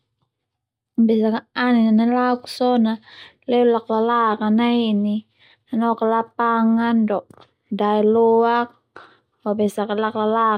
besak ka anin nelauk sona leu laklakak an nai ini noka lapangan do dae loak ho besak laklakak